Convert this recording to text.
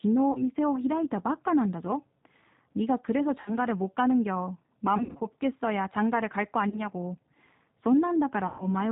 昨日店を開いたばっかなんだぞ。にがくれそ장가를못가는 겨。 まむるこっけっそや장가를갈거아니냐 고。 そんなんだからお前